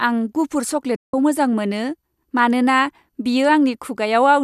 आं गुफुर चकलेटखौ मोजां मोनो मानोना बेयो आंनि खुगाआव